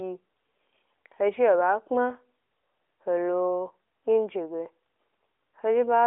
dyi, he zhi he ba kpma he lo inji ge, he zhi ba